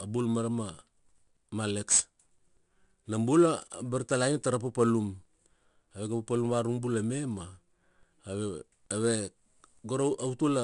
bul marama, malex. Nam bula a bartalaina tara papalum. Ave ga papalum varurung bula me ma ave, ave go ra, autula,